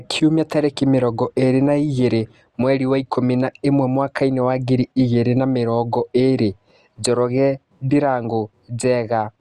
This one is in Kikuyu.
Kiumia tarĩki mĩrongo ĩrĩ na igĩrĩ mweri wa ikũmi na ĩmwe mwakainĩ wa ngiri igĩrĩ na mĩrongo ĩrĩ :Njoroge, Ndirangu, Njenga,